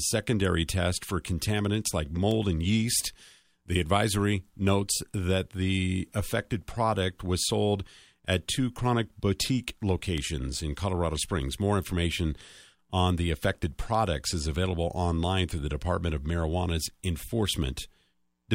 secondary test for contaminants like mold and yeast. The advisory notes that the affected product was sold at two chronic boutique locations in Colorado Springs. More information on the affected products is available online through the Department of Marijuana's Enforcement